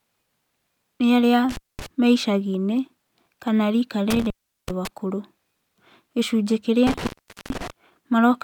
nĩarĩa me icagi-inĩ kana rika akũrũ. Gicunjĩ kĩrĩa marokagĩra